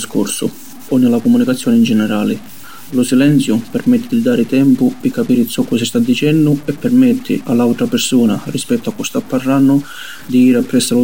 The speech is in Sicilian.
discursu o ni la cumunicazioni in generali. Lu silenziu permetti di dari tempu pi capiri zoccu si sta dicennu e permetti a la autra pirsuna, rispettu a cu’ sta parrannu, di jiri appressu a lu